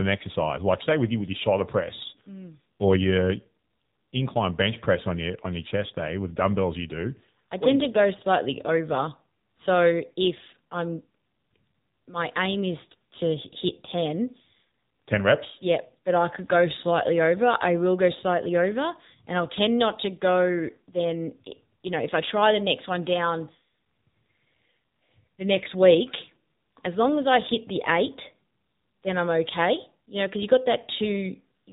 an exercise like say with you with your shoulder press mm. or your incline bench press on your on your chest day eh, with dumbbells you do i tend when, to go slightly over so if i'm my aim is to hit 10 10 reps yep but i could go slightly over i will go slightly over and i'll tend not to go then you know if i try the next one down the next week as long as I hit the eight, then I'm okay. You know, because you got that two, you